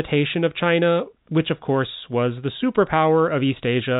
imitation of China, which of course was the superpower of East Asia